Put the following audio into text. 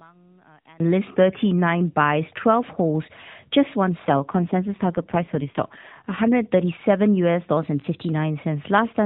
among uh, analysts 39 buys, 12 holds, just one sell. Consensus target price for the stock 137 US dollars and 59 cents. Last